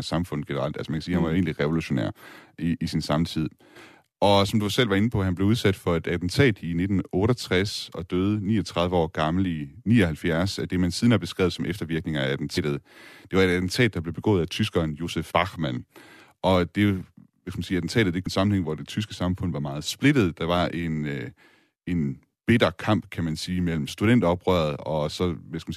og samfundet generelt. Altså man kan sige, at han var mm. egentlig revolutionær i, i sin samtid. Og som du selv var inde på, han blev udsat for et attentat i 1968 og døde 39 år gammel i 79 af det, man siden har beskrevet som eftervirkninger af attentatet. Det var et attentat, der blev begået af tyskeren Josef Bachmann. Og det, hvis man siger, attentatet, det sammenhæng, hvor det tyske samfund var meget splittet. Der var en, øh, en bitter kamp, kan man sige, mellem studentoprøret og så, hvad skal man